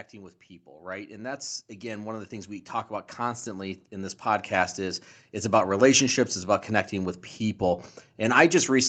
with people right and that's again one of the things we talk about constantly in this podcast is it's about relationships it's about connecting with people and i just recently